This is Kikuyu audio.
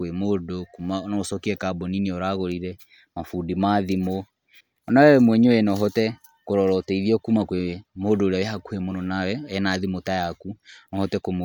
kwĩ mũndũ, no ũcokie kambuniinĩ ĩyo ũragũrire, mabundi ma thimũ. Ona we mwenyewe no ũhote kũrora ũteithio kuuma kwĩ mũndũ ũrĩa wĩ hakũhĩ mũno nawe ena thimũ ta yaku , no ũhote kũmũria